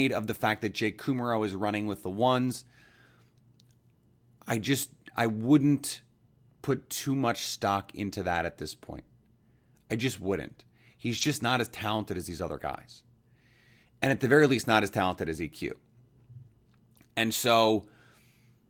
of the fact that Jake Kumerow is running with the ones. I just I wouldn't put too much stock into that at this point. I just wouldn't. He's just not as talented as these other guys. And at the very least, not as talented as EQ. And so